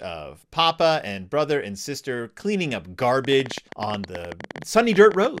of Papa and brother and sister cleaning up garbage on the sunny dirt road,